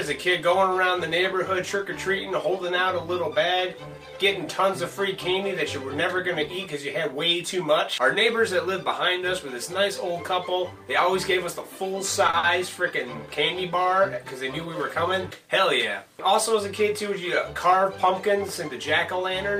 as a kid, going around the neighborhood trick-or-treating, holding out a little bag, getting tons of free candy that you were never going to eat because you had way too much. Our neighbors that lived behind us were this nice old couple. They always gave us the full-size freaking candy bar because they knew we were coming. Hell yeah. Also as a kid too, you carve pumpkins into jack-o'-lanterns.